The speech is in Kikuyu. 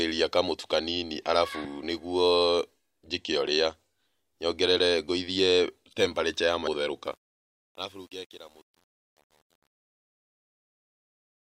kamũtu kanini, arabu nĩguo njĩke ũrĩa, nyongerere, ngũithĩe temperature yamo yagũtherũka, arabu rĩu ngekĩra mũtu, ngathonga na mũiko. Ndathonga na mũiko